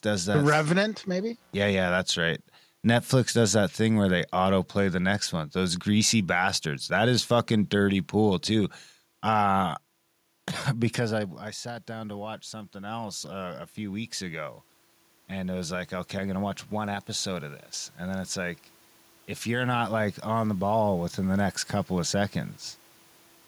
does that. Revenant, maybe? Yeah, yeah, that's right. Netflix does that thing where they autoplay the next one. Those greasy bastards. That is fucking dirty pool too. Uh because I I sat down to watch something else uh, a few weeks ago and it was like, okay, I'm gonna watch one episode of this, and then it's like, if you're not like on the ball within the next couple of seconds,